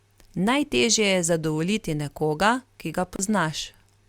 Najtežje je zadovoljiti nekoga, ki ga poznaš.